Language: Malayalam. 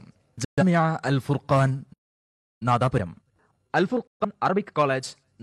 ജാമ്യ അൽ ഫുർഖാൻ നാദാപുരം അൽ ഫുർഖാൻ അറബിക് കോളേജ്